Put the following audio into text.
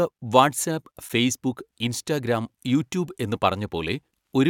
WhatsApp, Facebook, Instagram, YouTube എന്ന് പറഞ്ഞ പോലെ